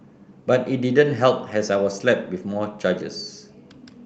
but it didn't help as I was slapped with more charges